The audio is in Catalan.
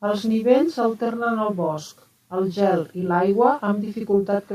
Els nivells alternen el bosc, el gel i l'aigua amb dificultat